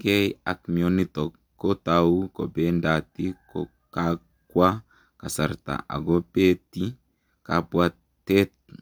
ak mionitok kotau kobendati kokakwaa kasartaa akopetii kabwatet